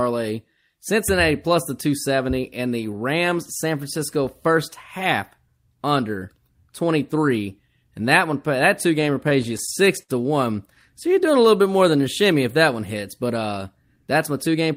parlay, Cincinnati plus the 270 and the Rams San Francisco first half under 23 and that one that two gamer pays you six to one. So you're doing a little bit more than a shimmy if that one hits. But uh, that's my two game